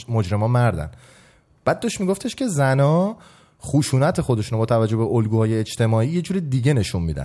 مجرما مردن بعد میگفتش که زنا خشونت خودشون با توجه به الگوهای اجتماعی یه جور دیگه نشون میدن